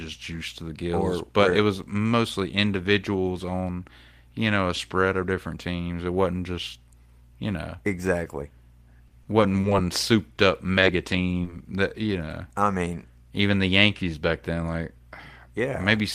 just juiced to the gills, or, but or, it was mostly individuals on, you know, a spread of different teams. It wasn't just, you know, exactly. Wasn't one souped up mega team that you know. I mean, even the Yankees back then, like, yeah, maybe